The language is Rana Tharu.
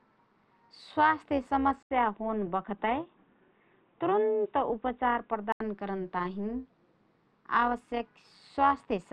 स्वास्थ्य समस्या होन बखतए तुरन्त उपचार प्रदान करन ताहिँ आवश्यक स्वास्थ्य